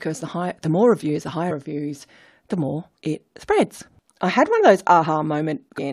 because the, high, the more reviews, the higher reviews, the more it spreads. I had one of those aha moment again